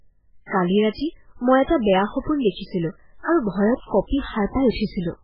কালি ৰাতি মই এটা বেয়া সপোন দেখিছিলোঁ আৰু ভয়ত কঁপি সাৰ পাই উঠিছিলোঁ